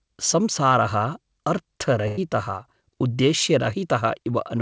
संसारः अर्थरहितः उद्देश्यरहितः इव